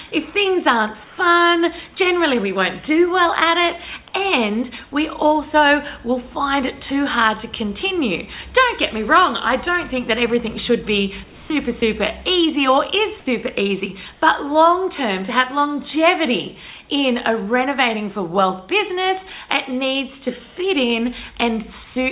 if things aren't fun, generally we won't do well at it and we also will find it too hard to continue. Don't get me wrong, I don't think that everything should be super, super easy or is super easy, but long term, to have longevity in a renovating for wealth business, it needs to fit in and suit